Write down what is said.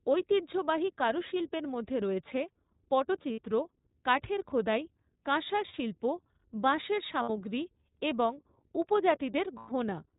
ঐতিহ্যবাহী কারুশিল্পের মধ্যে রয়েছে পটচিত্র, কাঠের খোদাই, কাঁসার শিল্প, বাঁশের সামগ্রী এবং উপজাতিদের গহনা।